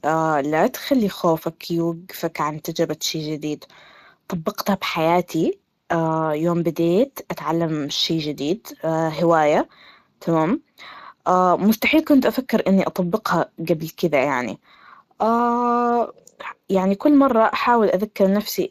لا تخلي خوفك يوجفك عن تجربة شي جديد, طبقتها بحياتي, يوم بديت أتعلم شي جديد هواية, تمام؟ مستحيل كنت أفكر إني أطبقها جبل كدا يعني, يعني كل مرة أحاول أذكر نفسي